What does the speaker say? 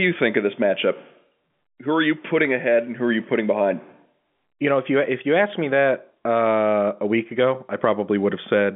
you think of this matchup? Who are you putting ahead and who are you putting behind? You know, if you if you asked me that uh, a week ago, I probably would have said